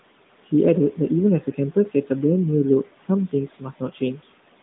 he added that even as the campus gets A brand new look some things must not change